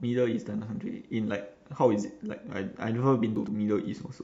middle eastern county in like how is it like I I never been to middle east also